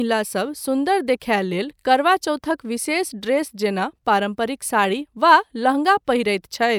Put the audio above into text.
महिलासब सुन्दर देखाय लेल करवा चौथक विशेष ड्रेस जेना पारम्परिक साड़ी वा लहंगा पहिरैत छथि।